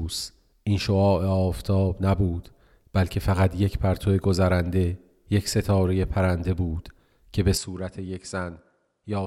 این شعاع آفتاب نبود بلکه فقط یک پرتو گذرنده یک ستاره پرنده بود که به صورت یک زن یا